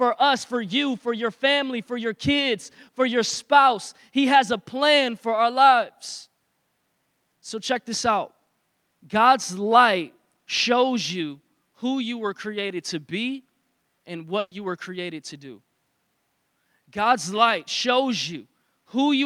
for us, for you, for your family, for your kids, for your spouse. He has a plan for our lives. So check this out God's light shows you who you were created to be and what you were created to do. God's light shows you who you